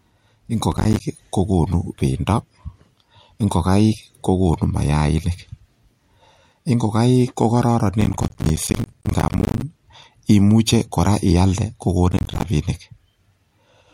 Ingogaik kogonu bendo, ingogaik kogonu mayaik. Ingogaik kogaroronen mising ngamu imuche kora ialde kogonin rapinik.